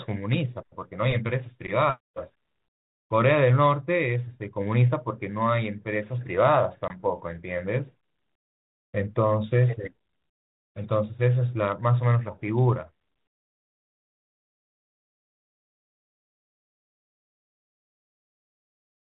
es comunista porque no hay empresas privadas. Corea del Norte es este, comunista porque no hay empresas privadas tampoco, ¿entiendes? Entonces, eh, entonces esa es la, más o menos la figura.